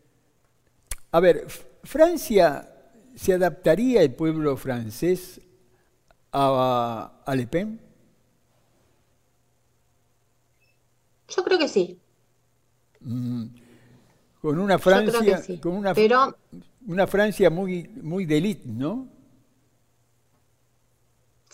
a ver, Francia se adaptaría el pueblo francés a, Le Pen? Yo creo que sí. Mm. Con una Francia, Pero... una Francia muy, muy de ¿no?